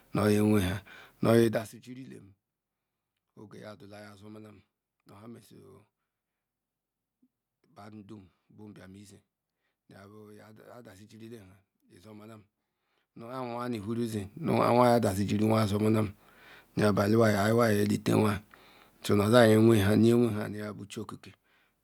anu nu iri nu otu ogun anu nu iri nu abo ogun anu nu iri nu atol ogun anu nu iri nu anu ogun anu nu iri nu isin.